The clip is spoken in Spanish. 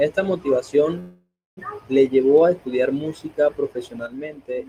Esta motivación le llevó a estudiar música profesionalmente y no obstante,